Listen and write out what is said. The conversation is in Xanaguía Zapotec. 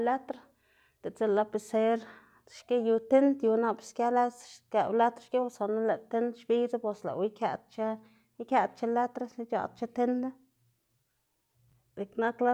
letr diꞌltsa lëꞌ lapiser xki yu tind yu nap ske letr skëꞌwu letr o sino lëꞌ tind xbidzu bos lëꞌwu ikëꞌdc̲h̲a ikëꞌdc̲h̲a letr ic̲h̲aꞌdc̲h̲a tindu, dziꞌk nak